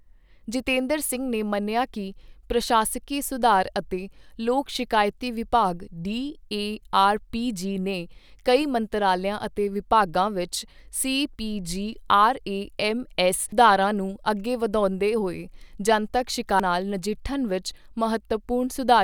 ਜਿਤੇਂਦਰ ਸਿੰਘ ਨੇ ਮੰਨਿਆ ਕਿ ਪ੍ਰਸ਼ਾਸਕੀ ਸੁਧਾਰ ਅਤੇ ਲੋਕ ਸ਼ਿਕਾਇਤ ਵਿਭਾਗ ਡੀਏਆਰਪੀਜੀ ਨੇ ਕਈ ਮੰਤਰਾਲਿਆਂ ਅਤੇ ਵਿਭਾਗਾਂ ਵਿੱਚ ਸੀਪੀਜੀਆਰਏਐੱਮਐੱਸ ਸੁਧਾਰਾਂ ਨੂੰ ਅੱਗੇ ਵਧਾਉਂਦੇ ਹੋਏ ਜਨਤਕ ਸ਼ਿਕਾਇਤਾਂ ਨਾਲ ਨਜਿੱਠਣ ਵਿੱਚ ਮਹੱਤਵਪੂਰਨ ਸੁਧਾਰ